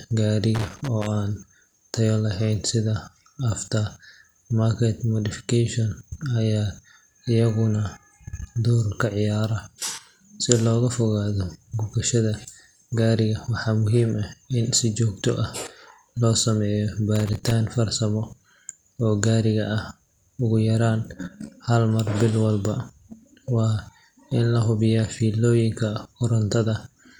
gaariga oo aan tayo lahayn sida aftermarket modifications ayaa iyaguna door ka ciyaara. Si looga fogaado gubashada gaariga, waxaa muhiim ah in si joogto ah loo sameeyo baaritaan farsamo oo gaariga ah ugu yaraan hal mar bil walba. Waa in la hubiyaa fiilooyinka korontada,